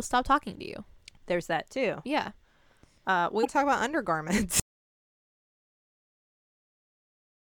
stop talking to you. There's that too. Yeah. Uh, we want to talk about undergarments.